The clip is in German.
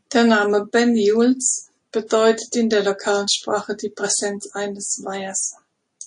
Der Name "Banyuls" bedeutet in der lokalen Sprache die Präsenz eines Weihers.